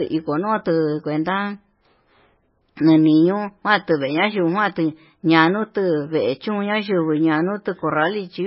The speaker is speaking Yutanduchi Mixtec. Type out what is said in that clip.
iko nutuu ndu kuenta ñani ño'o kuando ndengueña yuu nguatu ñanutu vechún ñayuu, buñanutu corral de